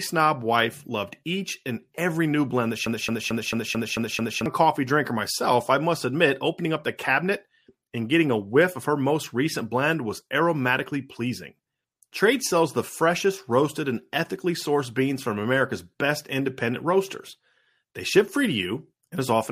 snob wife loved each and every new blend that she coffee drinker myself, I must admit, opening up the cabinet and getting a whiff of her most recent blend was aromatically pleasing. Trade sells the freshest, roasted, and ethically sourced beans from America's best independent roasters. They ship free to you and as often